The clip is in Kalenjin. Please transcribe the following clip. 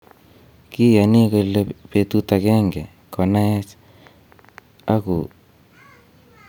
Kiyoni kele betut agenge konaech ak kotoretech.